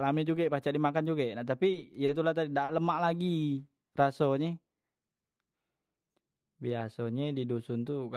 lame juge pacak di makan juge nah tapi ye tula tadi dak lemak lagi rasonye, biasonye di duson tu